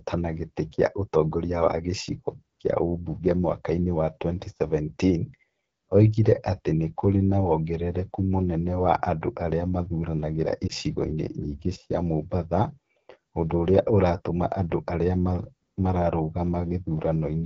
gĩtĩ kĩa ũtongoria wa gĩcigo kĩa ũmbunge mwaka-inĩ wa 2017, oigire atĩ nĩ kũrĩ na wongerereku mũnene wa andũ arĩa mathuranagĩra ĩcigo nyingĩ cia Mombatha, ũndũ ũrĩa uratũma andũ arĩa mararũgama gĩthurano-inĩ